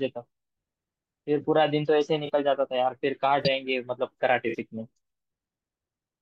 बजे तक फिर पूरा दिन तो ऐसे ही निकल जाता था यार फिर कहाँ जाएंगे मतलब कराटे सीखने